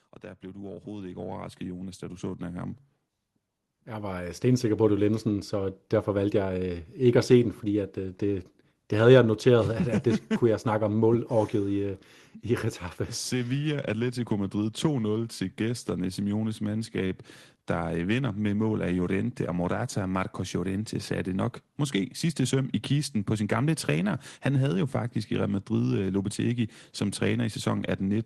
og der blev du overhovedet ikke overrasket, Jonas, da du så den her kamp. Jeg var øh, stensikker på, at du sådan, så derfor valgte jeg øh, ikke at se den, fordi at øh, det, det havde jeg noteret, at, at det kunne jeg snakke om mål overgivet i, i Retaffe. Sevilla Atletico Madrid 2-0 til gæsterne i Simeones mandskab der øh, vinder med mål af Llorente og Morata. Marcos Llorente det nok måske sidste søm i kisten på sin gamle træner. Han havde jo faktisk i Real Madrid øh, Lopetegi som træner i sæsonen